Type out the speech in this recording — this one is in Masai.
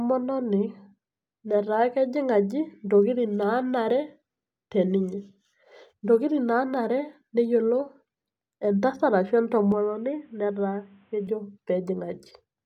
entomononi nataa kejing aji ntokitin nanare teninye, ntokitin nanare entasat ashu entomononi nataa kejo pejing aji.